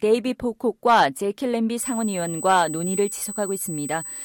데이비 포콕과 제킬 램비 상원의원과 논의를 지속하고 있습니다.